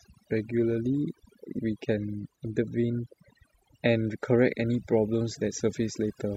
regularly we can intervene and correct any problems that surface later